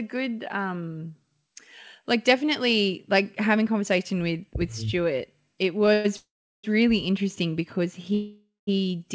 good um like definitely like having conversation with with mm-hmm. Stuart, it was really interesting because he